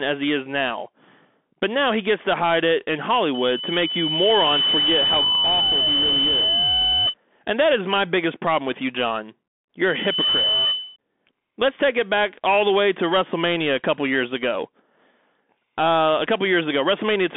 as he is now. But now he gets to hide it in Hollywood to make you morons forget how awful he really is. And that is my biggest problem with you, John. You're a hypocrite. Let's take it back all the way to WrestleMania a couple years ago. Uh, a couple years ago, WrestleMania